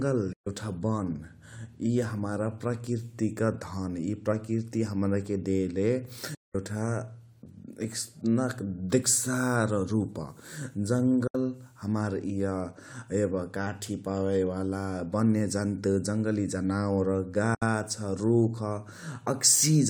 एउठा वन इय हमार प्रकृतिक धन, इय प्रकृति हमराके देले यउठा यसनक देक्सार रूप। जङ्‌‌गल हमार इय यब काठी पावेवाला, वन्यजन्तु, जङ्‌गली जनावर, गाछ रुख, अक्सिजन